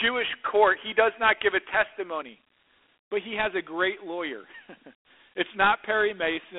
Jewish court, he does not give a testimony but he has a great lawyer. it's not Perry Mason.